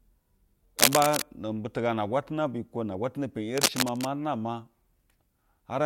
Gombo nu butu gaa na agwatana biyikwo na agwatana mpeni eri shi maa ma nama hare